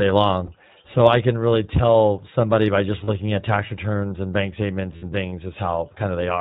day long. So I can really tell somebody by just looking at tax returns and bank statements and things, just how kind of they are,